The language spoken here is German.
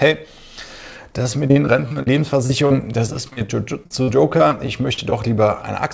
hey, das mit den Renten- und Lebensversicherungen, das ist mir zu Joker. Ich möchte doch lieber einen